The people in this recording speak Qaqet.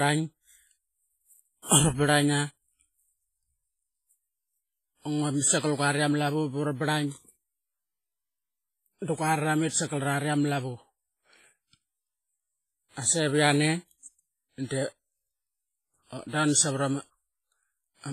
brlain. Ura brlaina da ngua mit sagal guari ama lavu bora brlain da guari ramit sagal arari ama lavu. Qaseviane de utdan savarama